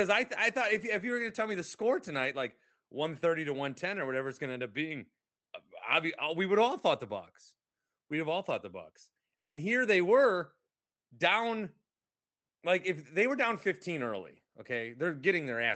because I th- I thought if if you were going to tell me the score tonight, like one thirty to one ten or whatever it's going to end up being, uh, be, uh, we would all thought the Bucks. We'd have all thought the Bucks, here they were down. Like if they were down fifteen early, okay, they're getting their ass